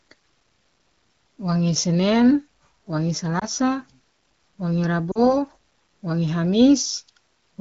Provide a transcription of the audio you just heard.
Wange senen, wange salasa, wange rabo, wange hamis,